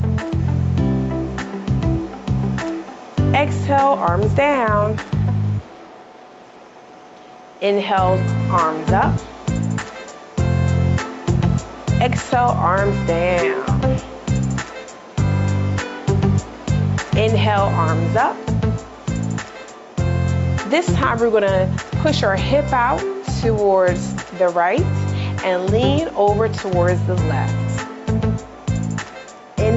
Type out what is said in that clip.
Exhale, arms down. Inhale, arms up. Exhale, arms down. Inhale, arms up. This time we're gonna push our hip out towards the right and lean over towards the left.